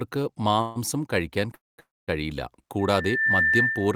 അവർക്ക് മാംസം കഴിക്കാൻ കഴിയില്ല കൂടാതെ മദ്യം പൂർണ്ണമായും